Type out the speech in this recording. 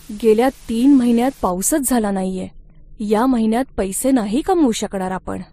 गेल्या तीन महिन्यांत पाऊसच झाला नाहीये. या महिन्यात पैसे नाही कमवू शकणार आपण.